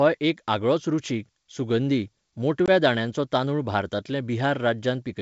हो एक आगळोच रुचीक, सुगंधी, मोटव्या दाण्यांचो तांदूळ भारतांतल्या बिहार राज्यांत